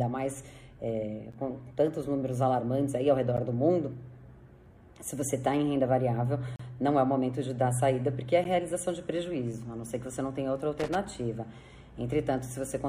mais é, com tantos números alarmantes aí ao redor do mundo, se você está em renda variável, não é o momento de dar saída, porque é realização de prejuízo, a não ser que você não tenha outra alternativa. Entretanto, se você